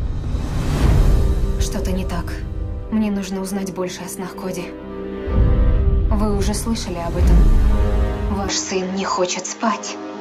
Что-то не так. Мне нужно узнать больше о снах Коди. Вы уже слышали об этом. Ваш сын не хочет спать.